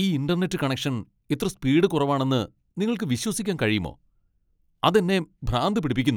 ഈ internet connection ഇത്ര speed കുറവാണെന്ന് നിങ്ങൾക്ക് വിശ്വസിക്കാൻ കഴിയുമോ? അത് എന്നെ ഭ്രാന്ത് പിടിപ്പിക്കുന്നു